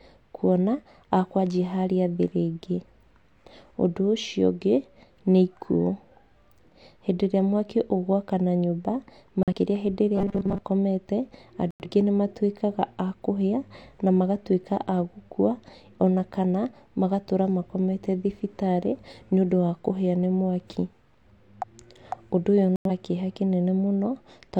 kuona, akwanji harĩa thĩ rĩngĩ. Ũndũ ũcio ũngĩ, nĩ ikuũ. Hĩndĩ ĩrĩa mwaki ũgũkwana nyũmba, makĩria hĩndĩ ĩrĩa andũ makomete, andũ aingĩ nĩ matuĩkaga a kũhĩa, na magatuĩka a gũkua, ona kana, magatũũra makomete thibitarĩ nĩ ũndũ wa kũhĩa nĩ mwaki. Ũndũ ũyũ nĩ wa kĩeha kĩnene mũno,